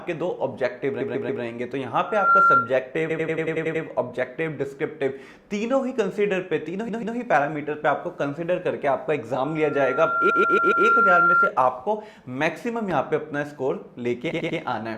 आपके दो ऑब्जेक्टिव रहेंगे तो यहाँ पे आपका सब्जेक्टिव ऑब्जेक्टिव डिस्क्रिप्टिव तीनों ही कंसिडर पे तीनों ही पैरामीटर पे आपको कंसिडर करके आपका एग्जाम लिया जाएगा एक हज़ार में से आपको मैक्सिमम यहाँ पे अपना स्कोर लेके आना